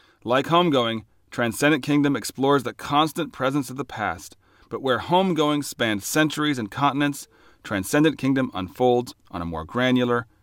Like Homegoing, Transcendent Kingdom explores the constant presence of the past, but where homegoing spans centuries and continents, Transcendent Kingdom unfolds on a more granular